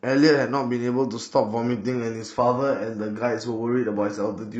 Elliot had not been able to stop vomiting and his father and the Guides were worried about his altitude